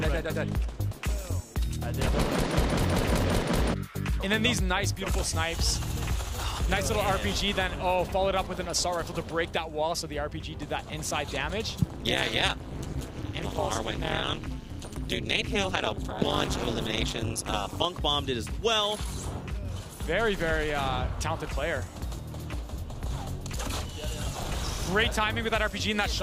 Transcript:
dead, dead, dead, dead. And then these nice, beautiful snipes. Nice little RPG then, oh, followed up with an assault rifle to break that wall, so the RPG did that inside damage. Yeah, yeah. Impulse Lamar went there. down. Dude, Nate Hill had a bunch of eliminations. Uh, Funk Bomb did as well. Very, very uh, talented player. Great timing with that RPG and that